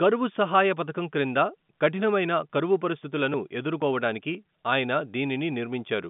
కరువు సహాయ పథకం క్రింద కఠినమైన కరువు పరిస్థితులను ఎదుర్కోవడానికి ఆయన దీనిని నిర్మించారు.